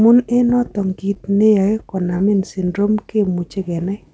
Amun en noton kit ne yoe konamin syndrome komuche kenai.